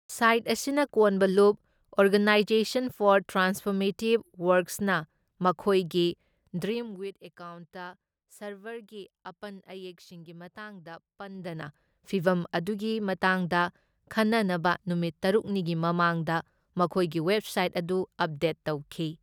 Side ꯑꯁꯤꯅ ꯀꯣꯟꯕ ꯂꯨꯞ, ꯑꯣꯔꯒꯅꯥꯏꯖꯦꯁꯟ ꯐꯣꯔ ꯇ꯭ꯔꯥꯟꯁꯐꯣꯔꯃꯦꯇꯤꯕ ꯋꯥꯔꯛ꯭ꯁꯅ ꯃꯈꯣꯏꯒꯤ ꯗ꯭ꯔꯤꯝꯋꯤꯊ ꯑꯦꯀꯥꯎꯟꯠꯇ ꯁꯔꯚꯔꯒꯤ ꯑꯄꯟ ꯏꯌꯦꯛꯁꯤꯡꯒꯤ ꯃꯇꯥꯡꯗ ꯄꯟꯗꯅ, ꯐꯤꯚꯝ ꯑꯗꯨꯒꯤ ꯃꯇꯥꯡꯗ ꯈꯟꯅꯅꯕ ꯅꯨꯃꯤꯠ ꯇꯔꯨꯛꯅꯤꯒꯤ ꯃꯃꯥꯡꯗ ꯃꯈꯣꯏꯒꯤ ꯋꯦꯕꯁꯥꯏꯠ ꯑꯗꯨ ꯑꯞꯗꯦꯠ ꯇꯧꯈꯤ꯫